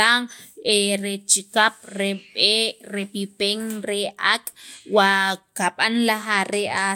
re chikap, re b'e', re pipen, re ak' wa kab'an laj